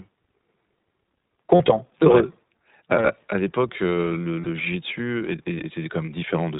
content, heureux. Euh, à, l'époque, euh, le, jiu-jitsu était quand même différent de